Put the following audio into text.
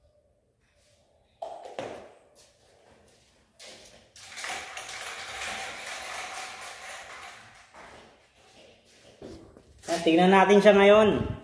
guys. Tingnan natin siya ngayon.